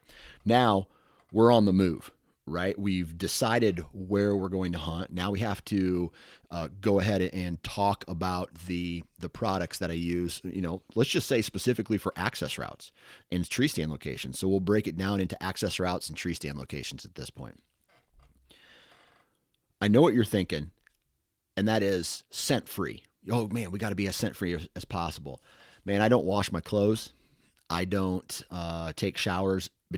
Now we're on the move, right? We've decided where we're going to hunt. Now we have to uh, go ahead and talk about the the products that I use. You know, let's just say specifically for access routes and tree stand locations. So we'll break it down into access routes and tree stand locations at this point. I know what you're thinking, and that is scent free. Oh man, we got to be as scent free as, as, possible. Man, I don't wash my clothes. I don't uh, take showers